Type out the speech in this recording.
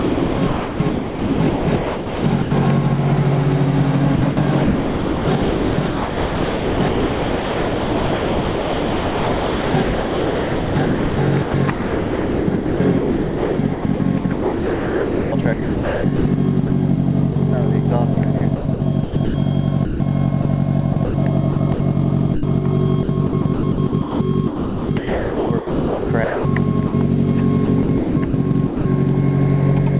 Of course, got to be repping the all-trac on that. Now the exhaust right here. Revolver was loud as crap.